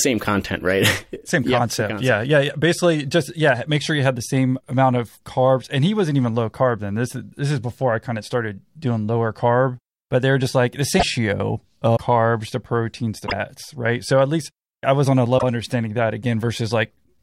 same content, right? Same yeah, concept. concept. Yeah, yeah, yeah. Basically, just yeah, make sure you had the same amount of carbs. And he wasn't even low carb then. This this is before I kind of started doing lower carb. But they're just like the same ratio of carbs to proteins to fats, right? So at least I was on a level understanding that again versus like